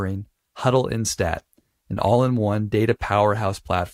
Hudl Instat, an all in one data powerhouse platform